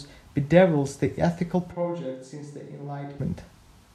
bedevils the ethical project since the Enlightenment.